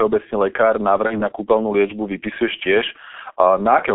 všeobecný lekár návrhy na kúpeľnú liečbu vypisuješ tiež. Na aké